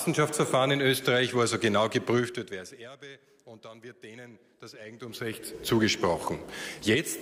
Verlassenschaftsverfahren in Österreich, wo also genau geprüft wird, wer ist Erbe und dann wird denen das Eigentumsrecht zugesprochen. Jetzt